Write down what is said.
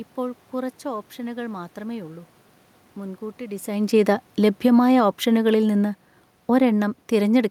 ഇപ്പോൾ കുറച്ച് ഓപ്ഷനുകൾ മാത്രമേയുള്ളൂ. മുൻകൂട്ടി ഡിസൈന്‍ ചെയ്ത ലഭ്യമായ ഓപ്ഷനുകളിൽ നിന്ന് ഒരെണ്ണം തിരഞ്ഞെടുക്കേണ്ടി